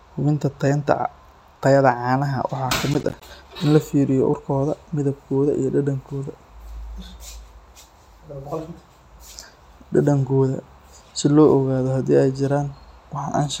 Hubinta tayada canaha waxaa ka mid ah in la fiiriyo urkooda, midabkooda iyo dhadhankooda si loo ogaado haddii ay jiraan wax anshax